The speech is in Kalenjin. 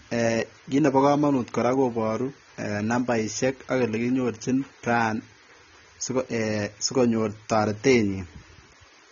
eeh kit nebo komonut koraa koboru nambaishek ak elekinyorjin brian eeh sikonyor toretenyin,